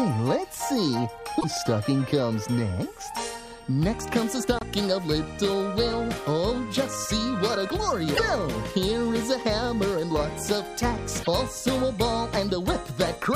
let's see. Whose stocking comes next? Next comes the stocking of little Will. Oh, just see what a glorious fill! Here is a hammer and lots of tacks, also a ball and a whip that